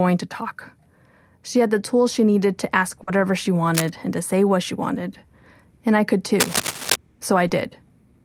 going to talk. She had the tools she needed to ask whatever she wanted and to say what she wanted. And I could too. So I did